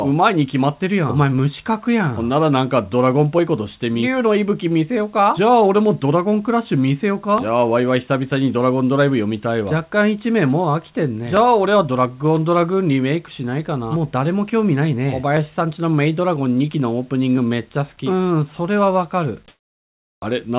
うまいに決まってるやん。お前、虫かくやん。ほんなら、なんか、ドラゴンっぽいことしてみ。竜の息吹見せよかじゃあ、俺もドラゴンクラッシュ見せよかじゃあ、わいわい久々にドラゴンドライブ読みたいわ。若干1名もう飽きてんね。じゃあ、俺はドラッグオンドラグーンリメイクしないかな。もう誰も興味ないね。小林さんさんちのメイドラゴン2期のオープニングめっちゃ好き。うん、それはわかる。あれ何